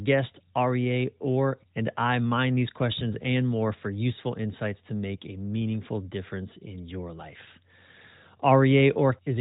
guest REA Orr and I mine these questions and more for useful insights to make a meaningful difference in your life. R.E.A. Orr is